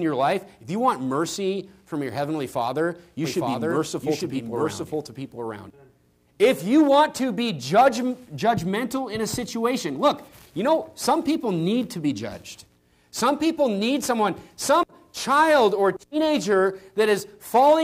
your life, if you want mercy from your Heavenly Father, you should be merciful to people around you. If you want to be judge, judgmental in a situation, look, you know, some people need to be judged. Some people need someone, some child or teenager that is falling